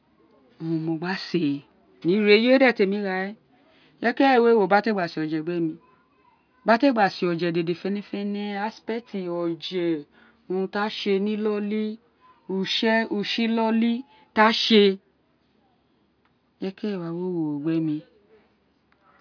owun mo gba si éè ni ira eyi tí emi gha we ireye ki irey éè wewe ubo tí a kèlè ra si éè oje dèdè fénèfénè ni oje urun ti a tsi ee ní iloli utse utse utse ilolo tí a tsi éè ireye ki ireye éèwa wewe ro gbi emi